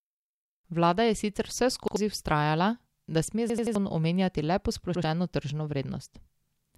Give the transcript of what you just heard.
Vlada je sicer vseskozi vztrajala, da sme zakon omenjati le posplošeno tržno vrednost.